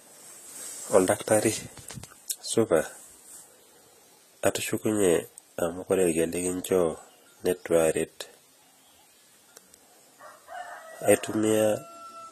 Oldakitari supa, atushukunyie amo ore tenikinjoo nitu aaret. Aitumia